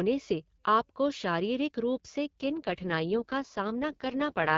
होने से आपको शारीरिक रूप से किन कठिनाइयों का सामना करना पड़ा